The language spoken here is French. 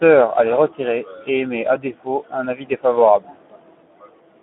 auteurs à les retirer et émets à défaut un avis défavorable.